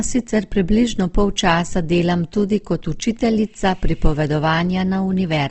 sicer približno pol časa delam tudi kot učiteljica pripovedovanja na univerzi.